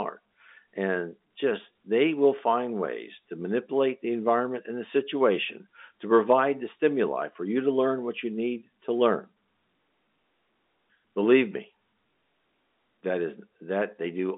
and just they will find ways to manipulate the environment and the situation to provide the stimuli for you to learn what you need to learn believe me that is that they do